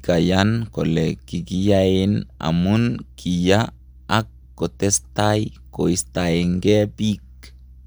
kikayan kole kikiyaen emun kiya ak kotestai kostaenge pik